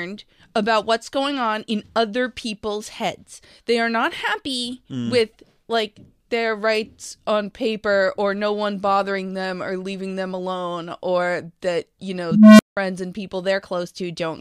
about what's going on in other people's heads. They are not happy mm. with like their rights on paper or no one bothering them or leaving them alone or that you know friends and people they're close to don't